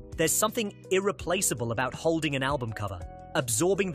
There's something irreplaceable about holding an album cover, absorbing